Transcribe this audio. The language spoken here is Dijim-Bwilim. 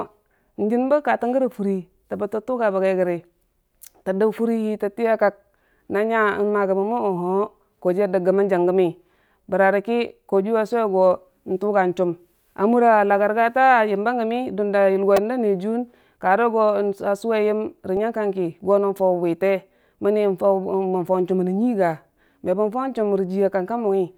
jin bətə katənnən furi bətə tuga bagi rəggən tə dəb furihi tə tiya kang na nya n'magəmmən mo ohoyoi kojiyu a dəggəmmən jangəmi bəraki kotiiyu a suwe go tuga chʊm a mura lagərgata yər a gəyəmmi a, dʊndə yulgoi da niiyajiiyuwunn karə go a suwe yəm rə nyənkeki go nən fau bwite mənni mən fau chum nən nyui ga, me bən fau chum rə jiiya kangkamʊngni